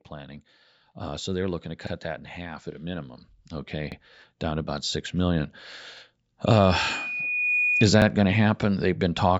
planning. Uh, so they're looking to cut that in half at a minimum. Okay, down about six million. Uh, is that going to happen? They've been talking